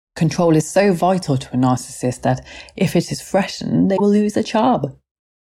Control is so vital to a narcissist that if it is threatened, they will lose their job,